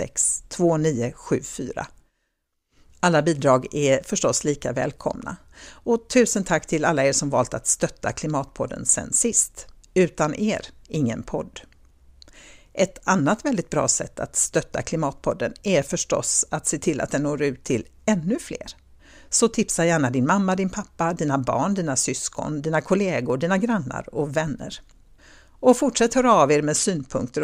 2974. Alla bidrag är förstås lika välkomna. Och tusen tack till alla er som valt att stötta Klimatpodden sen sist. Utan er, ingen podd. Ett annat väldigt bra sätt att stötta Klimatpodden är förstås att se till att den når ut till ännu fler. Så tipsa gärna din mamma, din pappa, dina barn, dina syskon, dina kollegor, dina grannar och vänner. Och fortsätt höra av er med synpunkter